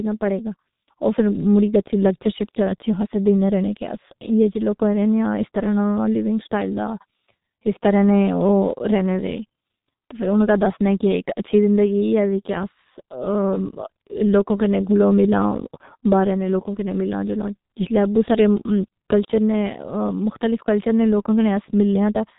پڑے گا۔ او فر مڑی گچھی لکچر شکچر اچھے خاسے دینا رہنے کہ اس، ایا جو لوکا رہنے آ اس طرح نہ لیونگ سٹائل دا۔ اس طرح نے او رہنے ذے۔ تہ فر اوناں کا دسنے کہ ایک اچھی زندگی ای ہے دی کہ اس لوکوں کنے گھلاں ملاں باہررہنے لوکوں کنے ملاں جلاں۔ جس لئے اسی بو سارے کلچر نے مختلف کلچر نے لوکاں کنے اس ملنیا تہ